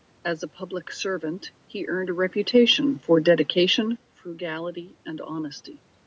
As a public servant, he earned a reputation for dedication, frugality, and honesty.